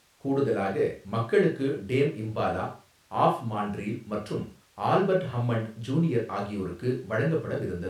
கூடுதலாக, மக்களுக்கு Dame Impala, of Montreal மற்றும் ஆல்பர்ட் ஹம்மண்ட், ஜூனியர் ஆகியோருக்கு வழங்கப்படவிருந்தது.